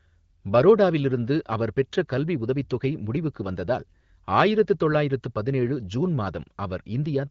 பரோடாவில் இருந்து அவர் பெற்ற கல்வி உதவித் தொகை முடிவுக்கு வந்ததால் ஆயிரத்து தொள்ளாயிரத்து பதினேழு ஜூன் மாதம் அவர் இந்தியா